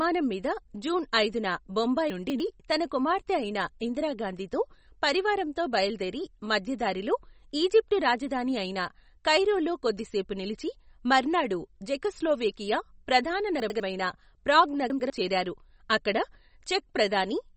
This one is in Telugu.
విమానం మీద, జూన్ ఐదున, బొంబాయి నుండి, తన కుమార్తె అయిన, ఇందిరాగాంధితో, పరివారంతో బయలుదేరి, మధ్యదారిలో, ఈజిప్టు రాజధాని అయిన, కైరోలో కొద్దిసేపు నిలిచి, మర్నాడు, జెకొస్లోవేకియా, ప్రధాననగరమైన, ప్రాగ్ నగరం చేరారు, అక్కడ, చెక్ ప్రధాని,